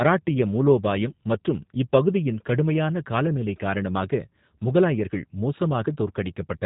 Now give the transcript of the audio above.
மராட்டிய மூலோபாயம் மற்றும் இப்பகுதியின் கடுமையான காலநிலை காரணமாக முகலாயர்கள் மோசமாக தோற்கடிக்கப்பட்டனர்.